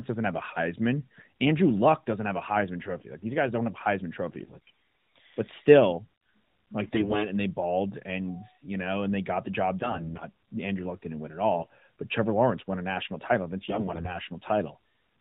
doesn't have a Heisman. Andrew Luck doesn't have a Heisman trophy. Like these guys don't have Heisman trophies. Like, but still, like they went and they balled and you know and they got the job done. Not Andrew Luck didn't win at all, but Trevor Lawrence won a national title. Vince Young won a national title.